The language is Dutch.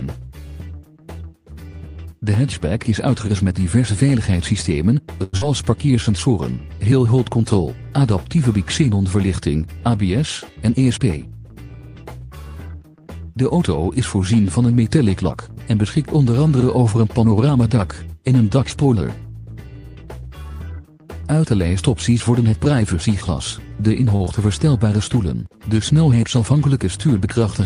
de hatchback is uitgerust met diverse veiligheidssystemen, zoals parkeersensoren, heel hold control, adaptieve bixenonverlichting, ABS en ESP. De auto is voorzien van een metallic lak en beschikt onder andere over een panoramadak en een dakspoiler. Uit de lijst worden het privacyglas, de in hoogte verstelbare stoelen, de snelheidsafhankelijke stuurbekrachtiging,